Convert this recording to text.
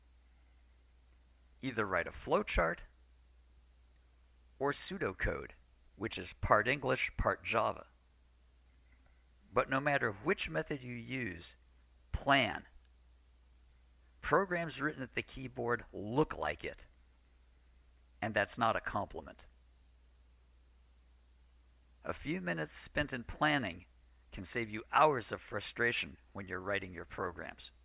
Either write a flowchart or pseudocode, which is part English, part Java. But no matter which method you use, plan. Programs written at the keyboard look like it. And that's not a compliment. A few minutes spent in planning can save you hours of frustration when you're writing your programs.